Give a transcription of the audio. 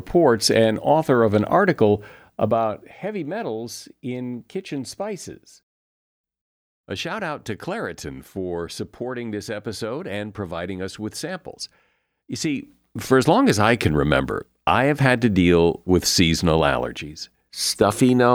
Reports and author of an article about heavy metals in kitchen spices. A shout out to Claritin for supporting this episode and providing us with samples. You see, for as long as I can remember, I have had to deal with seasonal allergies stuffy